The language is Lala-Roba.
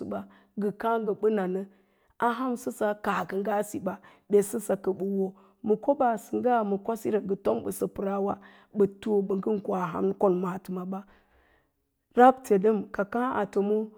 mee ngə káá ngə nanə, a hausəsa kaa kə ngaa si ba, betsəsa kə wo, ma koɓaa səngga ma kwasira pəəra nga nanə, a hausəsa kaa kə ngaa si ɓa, betsəsa kə wo, ma ngə yaubəsəsəra, kə bə too ɓəa ngən koa a ham maatəm aɓa, rabte ɗəm ka káá a tomo,